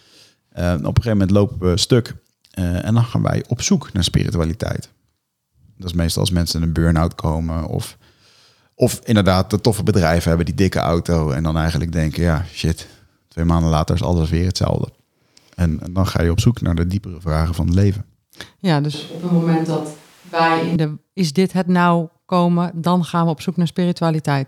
eh, op een gegeven moment lopen we stuk. Eh, en dan gaan wij op zoek naar spiritualiteit. Dat is meestal als mensen in een burn-out komen of, of inderdaad de toffe bedrijven hebben, die dikke auto. En dan eigenlijk denken, ja shit, twee maanden later is alles weer hetzelfde. En, dan ga je op zoek naar de diepere vragen van het leven. Ja, dus op het moment dat wij in de... Is dit het nou komen, dan gaan we op zoek naar spiritualiteit.